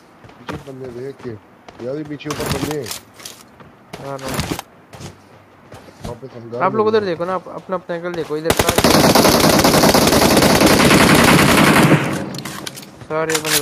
हाँ, हाँ। आप लोग उधर देखो ना अपना अपना एंगल देखो इधर सारे बंदे